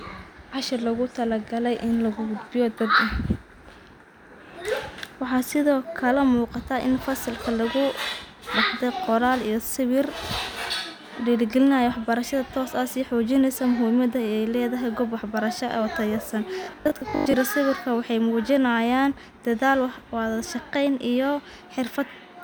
casharka lagu talagalay in lagu gudbiyo.. waxo sidho kala mooqata in fasalka lagu qore qoraal iyo sawir diragalinayo wax barshada toos ah sii xoojinayso muhiimada ay ledahay qoob waxa barsha aah oo tayeesaan. Waxa kujiro sawirkaan waxay mujinayan dadhaal wadhashaqeen iyo xirfaad